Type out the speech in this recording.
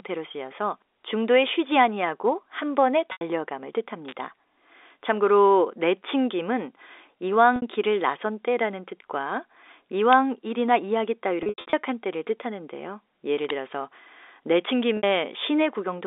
형태로 쓰여서 중도에 쉬지 아니하고 한 번에 달려감을 뜻합니다. 참고로 내친김은 이왕 길을 나선 때라는 뜻과 이왕 일이나 이야기 따위를 시작한 때를 뜻하는데요. 예를 들어서 내친 김에 시내 구경도